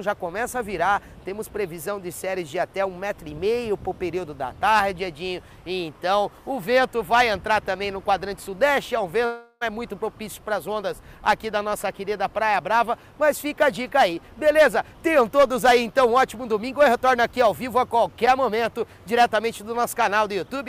já começa a virar. Temos previsão de séries de até um metro e meio por período da tarde, Edinho. E então o vento vai entrar também no quadrante sudeste. É um vento é muito propício para as ondas aqui da nossa querida Praia Brava, mas fica a dica aí. Beleza? Tenham todos aí então um ótimo domingo. Eu retorno aqui ao vivo a qualquer momento, diretamente do nosso canal do YouTube